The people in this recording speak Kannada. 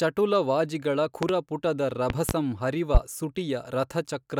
ಚಟುಲ ವಾಜಿಗಳ ಖುರಪುಟದ ರಭಸಂ ಹರಿವ ಸುಟಿಯ ರಥಚಕ್ರಧ್ವನಿ।